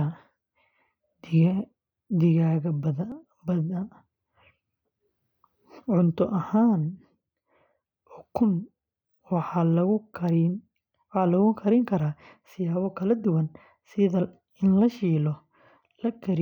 digaagga badda. Cunto ahaan, ukun waxaa lagu karin karaa siyaabo kala duwan sida la shiilo, la kariyo,